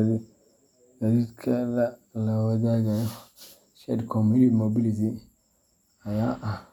gaadiidka la wadaago shared mobility, ayaa ah